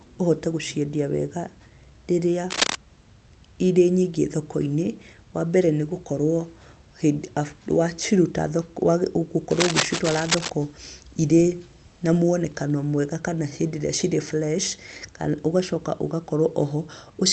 ũhote gũciendia wega rĩrĩa irĩ nyingĩ thoko-inĩ. Wa mbere nĩ gũkorwo, ũgĩcitwara thoko irĩ na mũonekano mwega, kana hĩndĩ irĩa cirĩ fresh, ũgacoka ũgakorwo oho